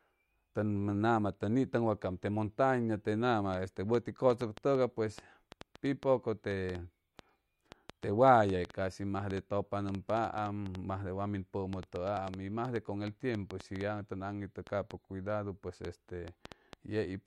tʉn nitʉnwacaam te montaña te nama este wʉti cʉchʉc tʉgay piues pi poco te te wayay casi majde tʉpanʉmpaam majde wa min pʉmʉtʉaam y majde con el tiempu shi ya tʉn aŋitʉ capʉ cuidadu pues este yei